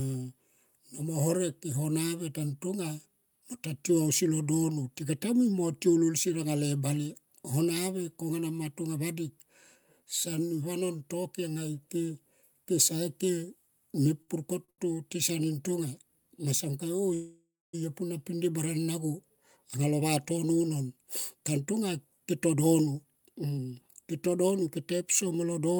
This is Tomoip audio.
mo horek e homa ve tan tonga mo ta tiou tansi lo donotika ta mui mo tion loi sier le bale. Honave konga na ma tonga vadik son vanon toke anga ike sae ke mepur koto tisan nin tonga tii sang mung kone oh yo puna pindie baranga go anga io vatono non titan longa ke to olono, ke